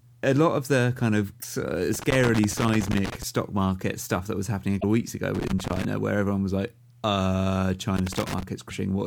a lot of the kind of uh, scarily seismic stock market stuff that was happening a of weeks ago in China, where everyone was like, uh, China stock market's crashing. What